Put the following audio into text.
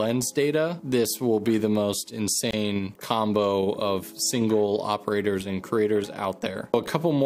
lens data, this will be the most insane combo of single operators and creators out there. A couple more